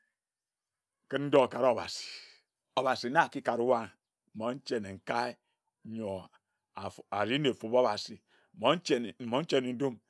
Kǝn doi kare Obasi. Obasi na aki kare-wua monehe nenkae yor ari na efup Obasi. Monche ne-ndum